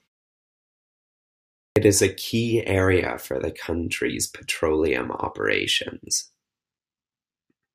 It is a key area for the country's petroleum operations.